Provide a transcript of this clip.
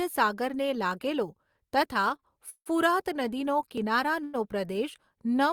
સાગરને લાગેલો તથા ફુરાત નદીનો કિનારાનો પ્રદેશ નમ